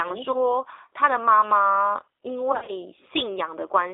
讲说，他的妈妈因为信仰的关